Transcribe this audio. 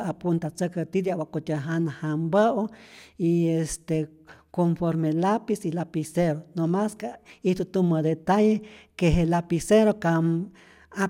apuntatzäkä titya'p wa'kutyä jana jampä'u y este conforme lapiz y lapicero, no mas que ijtu tumä detalle, que je lapicero kam